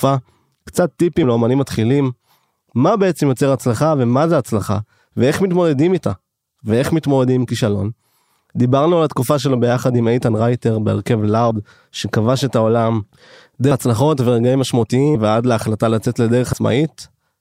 קצת טיפים לאמנים מתחילים, מה בעצם יוצר הצלחה ומה זה הצלחה, ואיך מתמודדים איתה, ואיך מתמודדים עם כישלון. דיברנו על התקופה שלו ביחד עם איתן רייטר בהרכב לאוד, שכבש את העולם, דרך הצלחות ורגעים משמעותיים ועד להחלטה לצאת לדרך עצמאית